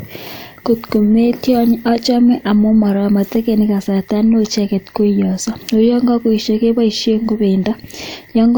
amun achame matepchee akoii sikoiiii ako